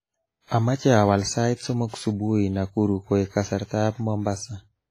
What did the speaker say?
Amache iwal sait somok subui Nakuru koek kasartaab Mombasa